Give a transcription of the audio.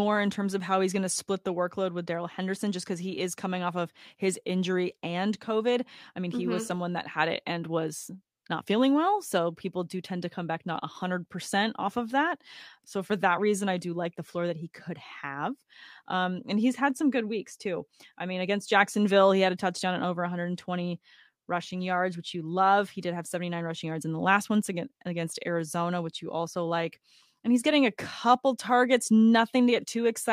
more in terms of how he's going to split the workload with Darrell Henderson just because he is coming off of his injury and COVID. I mean, he mm-hmm. was someone that had it and was not feeling well. So people do tend to come back not 100% off of that. So for that reason, I do like the floor that he could have. Um, and he's had some good weeks too. I mean, against Jacksonville, he had a touchdown and over 120 rushing yards, which you love. He did have 79 rushing yards in the last one against Arizona, which you also like. And he's getting a couple targets, nothing to get too excited